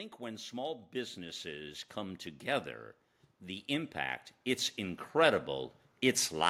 when small businesses come together, the impact, it's incredible, it's